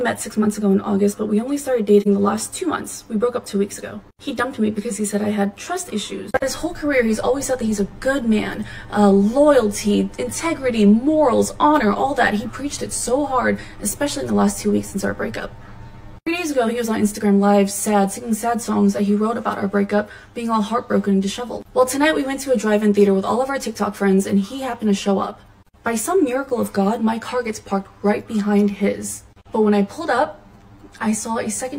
met six months ago in August, but we only started dating the last two months. We broke up two weeks ago. He dumped me because he said I had trust issues. But his whole career, he's always said that he's a good man, uh, loyalty, integrity, morals, honor, all that. He preached it so hard, especially in the last two weeks since our breakup. Three days ago, he was on Instagram Live sad, singing sad songs that he wrote about our breakup, being all heartbroken and disheveled. Well, tonight we went to a drive in theater with all of our TikTok friends, and he happened to show up. By some miracle of God, my car gets parked right behind his. But when I pulled up, I saw a second